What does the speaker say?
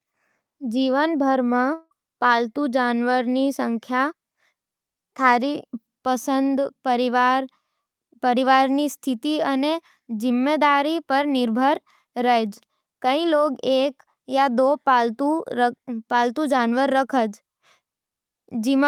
जीवन भर में पालतू जनावर रा संख्या थारी पसंद, परिवार री स्थिति अने जिम्मेदारी पर निर्भर रऐज़। कई लोग एक या दो पालतू रखेज जैं में